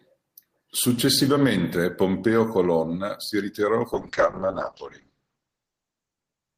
Successivamente Pompeo Colonna si ritirò con calma a Napoli.